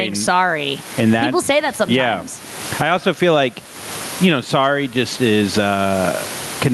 saying sorry. And that, People say that sometimes. Yeah. I also feel like, you know, sorry just is uh,